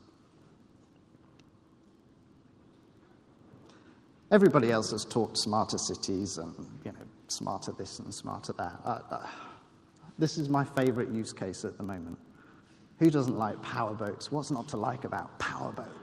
Everybody else has talked smarter cities and you know, smarter this and smarter that. Uh, uh, this is my favorite use case at the moment. Who doesn't like powerboats? What's not to like about powerboats?